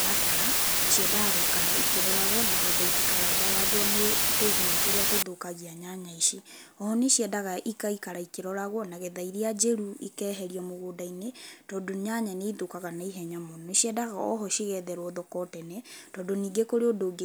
mũtaratara, na ciendaga gũikara cikĩroragwo nĩgetha itikaratharathwo nĩ tũgunyũ tũrĩa tũthũkagia nyanya ici. O ho nĩciendaga igaikara ikĩroragwo nagetha iria njĩru ikeherio mũgũnda-inĩ tondũ nyanya nĩithũkaga na ihenya mũno. Nĩciendaga oho cigetherwo thoko o tene tondũ ningĩ harĩ ũrĩa